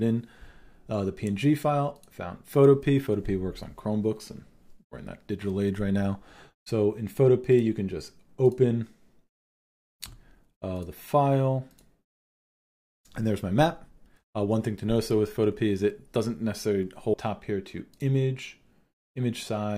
in uh, the PNG file. Found Photopea. Photopea works on Chromebooks, and we're in that digital age right now. So in Photopea, you can just open uh, the file, and there's my map. Uh, one thing to know, so with Photopea is it doesn't necessarily hold up top here to image, image size,